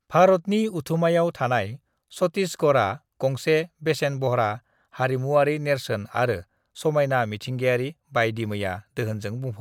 भारतनि उथुमायाव थानाय छत्तीसगढ़आ गंसे बेसेनबह्रा हारिमुआरि नेरसोन आरो समायना मिथिंगायारि बायदिमैया दोहोनजों